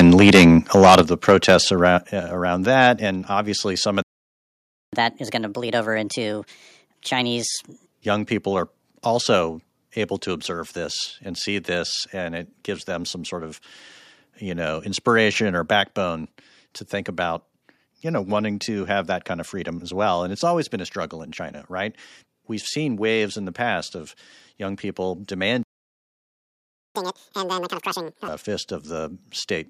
leading a lot of the protests around uh, around that, and obviously some of that is going to bleed over into Chinese young people are also able to observe this and see this, and it gives them some sort of you know inspiration or backbone to think about you know wanting to have that kind of freedom as well and it's always been a struggle in china right we've seen waves in the past of young people demanding it, and then the kind of crushing uh, fist of the state